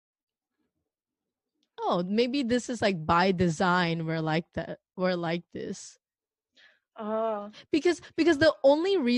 oh maybe this is like by design we're like that we're like this oh because because the only